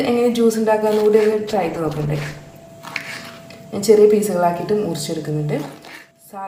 എങ്ങനെ ജ്യൂസ് ഉണ്ടാക്കാമെന്ന് കൂടി ഒന്ന് ട്രൈ ചെയ്ത് നോക്കണ്ടേ ഞാൻ ചെറിയ പീസുകളാക്കിയിട്ട് മുറിച്ചെടുക്കുന്നുണ്ട്